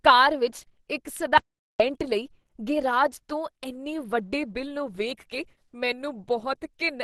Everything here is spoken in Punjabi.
ਕਾਰ ਵਿੱਚ ਇੱਕ ਸਧਾਰਨ ਡੈਂਟ ਲਈ ਗ਼ੈਰਾਜ ਤੋਂ ਇੰਨੇ ਵੱਡੇ ਬਿੱਲ ਨੂੰ ਵੇਖ ਕੇ ਮੈਨੂੰ ਬਹੁਤ ਘਿਣ